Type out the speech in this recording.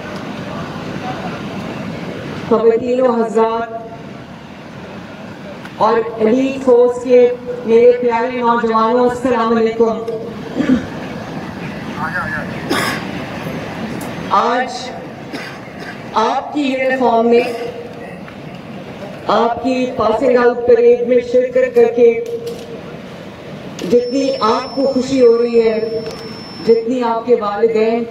खवतिनों हजरात और elite force के मेरे प्यारे नौजवानों वालेकुम आज आपकी यूनिफॉर्म में आपकी पासिंग आउट परेड में शिरकत करके जितनी आपको खुशी हो रही है जितनी आपके वालदेन